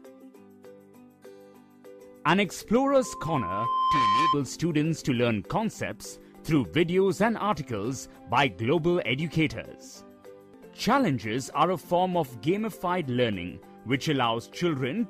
an explorer's corner to enable students to learn concepts through videos and articles by global educators. Challenges are a form of gamified learning which allows children